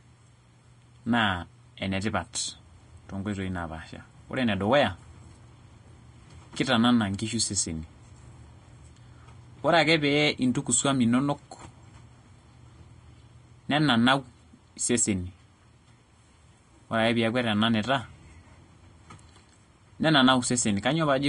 naa enetipat too nkoitoi naapasha. Ore ene dukuya, kitanana inkishu iseseni. Ore ake pee intuku iswami inonok nenanau iseseni. Ore ake peeku itananita, nenanau iseseni. Kaainyio paajito